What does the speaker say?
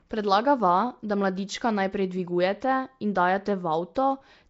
Predlagava, da mladička najprej dvigujete in dajete v avto